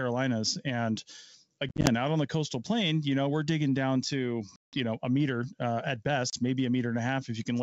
Carolinas and again out on the coastal plain you know we're digging down to you know a meter uh, at best maybe a meter and a half if you can lay